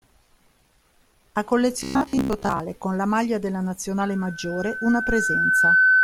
Ha collezionato in totale, con la maglia della Nazionale maggiore, una presenza.